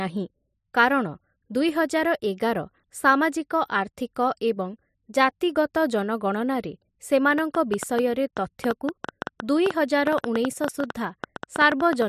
ନାହିଁ କାରଣ ଦୁଇହଜାର ଏଗାର ସାମାଜିକ ଆର୍ଥିକ ଏବଂ ଜାତିଗତ ଜନଗଣନାରେ ସେମାନଙ୍କ ବିଷୟରେ ତଥ୍ୟକୁ ଦୁଇହଜାର ଉଣେଇଶ ସୁଦ୍ଧା ସାର୍ବଜନୀନ